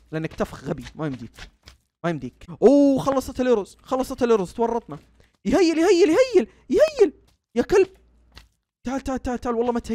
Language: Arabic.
لانك تفخ غبي ما يمديك ما يمديك اوه خلصت الارز خلصت الارز تورطنا يهيل يهيل يهيل يهيل يا كلب تعال تعال تعال تعال والله ما